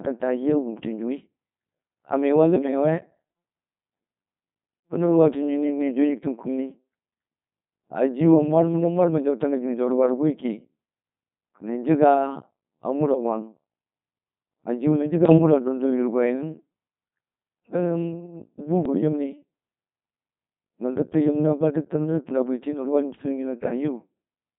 taa hi a wʊmtən jʊwi, ami wʊ ləmme we bə nən ruwa tən nyiinii Niya jiwʊ a yɨgtən kʊmni a jiwe mwarmən, nən mwarmən jautang a jɨnii jauri warigʊ we ki kə nən jəgga a mura wang, a jiwu nən jəgga a muri a Dʊn də yulgoyəng kə kən nən bʊgo yəmni nən dəgtən yəmni əb nən dəgtən na bwiti kə kən nən ruwa tən nyiiniiyan taa hi wʊ